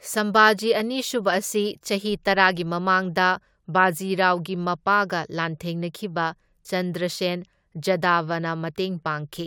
ꯁꯝꯚꯥꯖꯤ ꯑꯅꯤꯁꯨꯕ ꯑꯁꯤ ꯆꯍꯤ ꯇꯔꯥꯒꯤ ꯃꯃꯥꯡꯗ ꯕꯥꯖꯤ ꯔꯥꯎꯒꯤ ꯃꯄꯥꯒ ꯂꯥꯟꯊꯦꯡꯅꯈꯤꯕ ꯆꯟꯗ꯭ꯔꯁꯦꯟ ꯖꯥꯙꯕꯅ ꯃꯇꯦꯡ ꯄꯥꯡꯈꯤ꯫